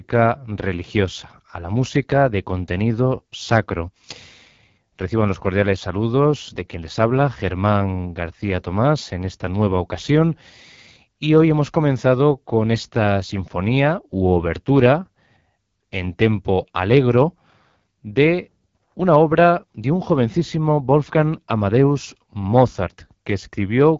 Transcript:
música religiosa, a la música de contenido sacro. Reciban los cordiales saludos de quien les habla, Germán García Tomás, en esta nueva ocasión. Y hoy hemos comenzado con esta sinfonía u obertura en tempo alegro de una obra de un jovencísimo Wolfgang Amadeus Mozart, que escribió